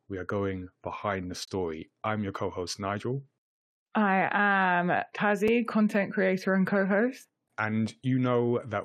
we are going behind the story. I'm your co host, Nigel. I am Tazi, content creator and co host. And you know that